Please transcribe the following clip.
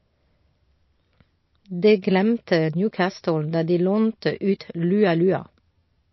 Det glemte Newcastle da de lånte ut Lualua.